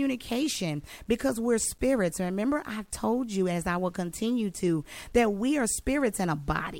communication because we're spirits. Remember, I told you, as I will continue to, that we are spirits in a body